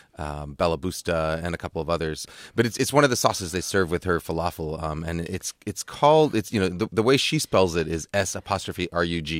um, Busta, and a couple of others. But it's it's one of the sauces they serve with her falafel, um, and it's it's called it's you know the, the way she spells it is S apostrophe R U G.